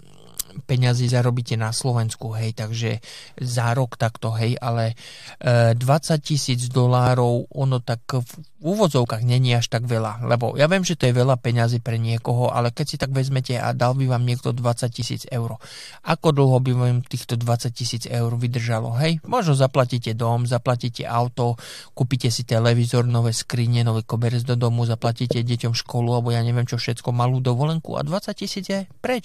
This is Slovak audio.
peňazí zarobíte na Slovensku, hej, takže za rok takto, hej, ale e, eh, 20 tisíc dolárov, ono tak v úvodzovkách není až tak veľa, lebo ja viem, že to je veľa peňazí pre niekoho, ale keď si tak vezmete a dal by vám niekto 20 tisíc eur, ako dlho by vám týchto 20 tisíc eur vydržalo, hej? Možno zaplatíte dom, zaplatíte auto, kúpite si televízor, nové skrine, nový koberec do domu, zaplatíte deťom školu, alebo ja neviem čo všetko, malú dovolenku a 20 tisíc je preč